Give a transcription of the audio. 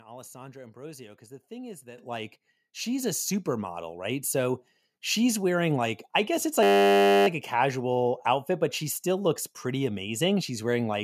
Alessandra Ambrosio because the thing is that like she's a supermodel, right? So she's wearing like I guess it's like a casual outfit, but she still looks pretty amazing. She's wearing like